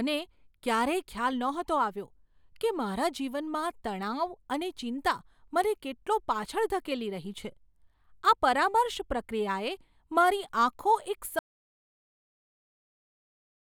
મને ક્યારેય ખ્યાલ નહોતો આવ્યો કે મારા જીવનમાં તણાવ અને ચિંતા મને કેટલો પાછળ ધકેલી રહી છે. આ પરામર્શ પ્રક્રિયાએ મારી આંખો એક